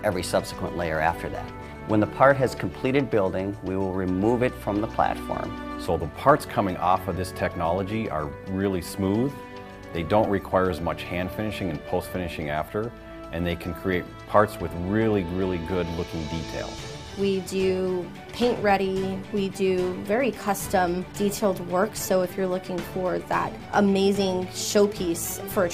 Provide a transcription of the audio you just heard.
every subsequent layer after that. When the part has completed building, we will remove it from the platform. So the parts coming off of this technology are really smooth. They don't require as much hand finishing and post finishing after, and they can create parts with really, really good looking detail. We do paint ready, we do very custom detailed work. So if you're looking for that amazing showpiece for a